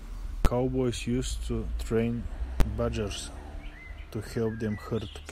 Cowboys used to train badgers to help them herd